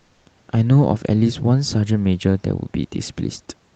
I know of at least one serge major that would be displeased